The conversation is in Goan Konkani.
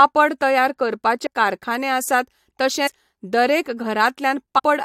पापड तयार करपाचें कारखाने आसात तशेंच दरेक घरांतल्यान पापड